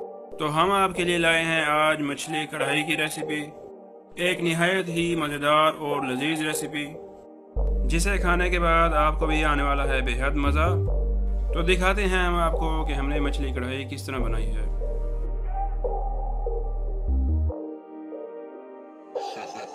तो हम आपके लिए लाए हैं आज मछली कढ़ाई की रेसिपी एक नहायत ही मज़ेदार और लजीज रेसिपी जिसे खाने के बाद आपको भी आने वाला है बेहद मज़ा तो दिखाते हैं हम आपको कि हमने मछली कढ़ाई किस तरह बनाई है